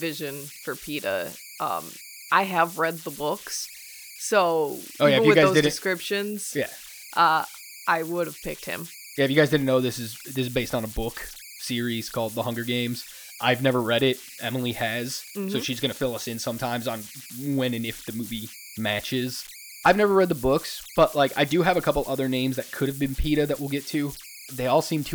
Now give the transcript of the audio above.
envision for Peeta. Um, I have read the books, so oh, yeah, even with those descriptions, yeah, uh, I would have picked him. Yeah, if you guys didn't know, this is this is based on a book series called The Hunger Games. I've never read it. Emily has, mm-hmm. so she's gonna fill us in sometimes on when and if the movie matches. I've never read the books, but like I do have a couple other names that could have been Peeta that we'll get to. They all seem too